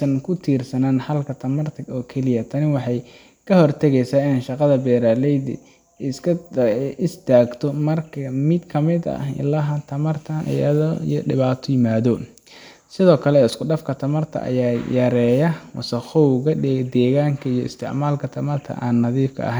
ku tiirsanaan hal ilo tamar oo kaliya. Tani waxay ka hortagtaa in shaqada beeraha ay istaagto marka mid ka mid ah ilaha tamarta uu yaraado ama dhibaato yimaado. Sidoo kale, isku dhafka tamarta ayaa yareeya wasakhowga deegaanka iyo isticmaalka tamarta aan nadiifka